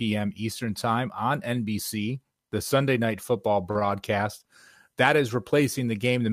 p.m. Eastern Time on NBC, the Sunday Night Football broadcast. That is replacing the game the